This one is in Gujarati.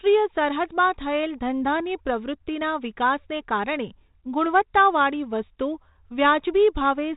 સરહદમાં થયેલ ધંધાની પ્રવૃતિના વિકાસને કારણે ગુણવત્તાવાળી વસ્તુ વ્યાજબી ભાવે